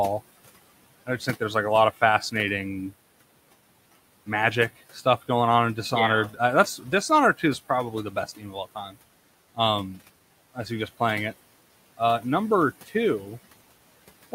I just think there's like a lot of fascinating magic stuff going on in Dishonored. Yeah. Uh, that's Dishonored Two is probably the best game of all time. Um, I just playing it. Uh, number two,